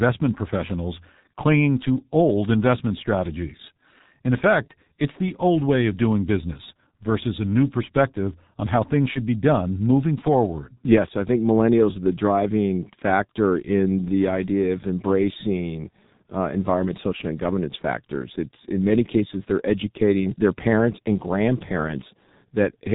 investment professionals clinging to old investment strategies. In effect, it's the old way of doing business versus a new perspective on how things should be done moving forward. Yes, I think millennials are the driving factor in the idea of embracing uh, environment, social, and governance factors. It's in many cases they're educating their parents and grandparents that hey,